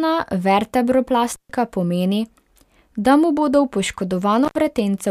vertebroplastika pomeni, da mu bodo v poškodovano vretence